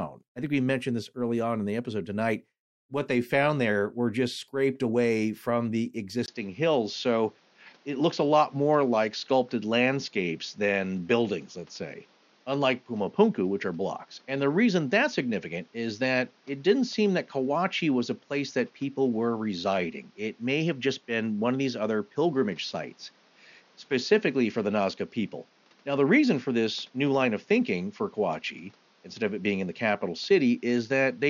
I think we mentioned this early on in the episode tonight what they found there were just scraped away from the existing hills. So it looks a lot more like sculpted landscapes than buildings, let's say, unlike Pumapunku, which are blocks. And the reason that's significant is that it didn't seem that Cahuachi was a place that people were residing. It may have just been one of these other pilgrimage sites, specifically for the Nazca people. Now, the reason for this new line of thinking for Cahuachi instead of it being in the capital city, is that they